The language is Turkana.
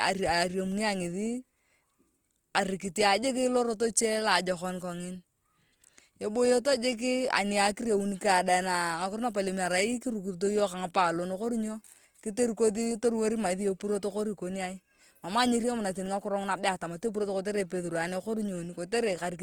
jik lorot jik akirean kang dae ngakiro napelem arai jik irukito yong ka- ngapolon kori nyo kiterekothi toruwor imathu epurot kori nyo nyeremuna teni ngakiro nguna ne atanuy epurot kotere epethurane kotere karikit